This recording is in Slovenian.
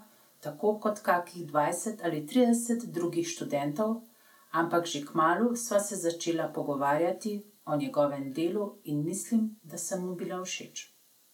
tako kot kakih dvajset ali trideset drugih študentov, ampak že kmalu sva se začela pogovarjati o njegovem delu in mislim, da sem mu bila všeč.